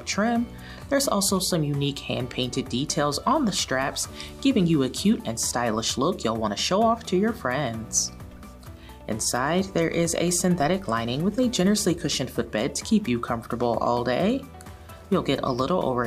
trim. There's also some unique hand-painted details on the straps, giving you a cute and stylish look you'll want to show off to your friends. Inside, there is a synthetic lining with a generously cushioned footbed to keep you comfortable all day. You'll get a little over